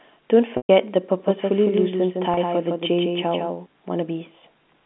don't forget the purposefully loosened tie for the Jay Chou wannabes